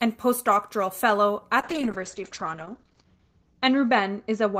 and postdoctoral fellow at the University of Toronto, and Ruben is a